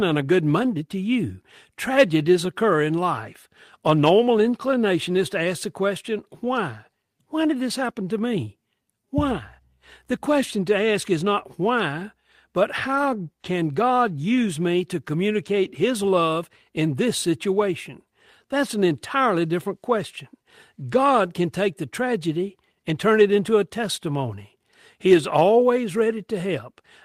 and a good Monday to you. Tragedies occur in life. A normal inclination is to ask the question, why? Why did this happen to me? Why? The question to ask is not why, but how can God use me to communicate His love in this situation? That's an entirely different question. God can take the tragedy and turn it into a testimony. He is always ready to help.